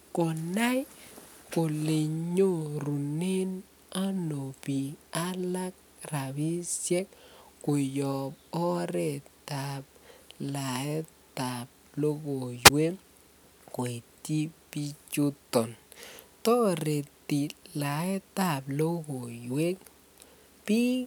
konai kolee nyorunen anoo biik alak rabishek koyob oreetab laetab lokoiwek koityi bichuton, toreti laetab lokoiwek biik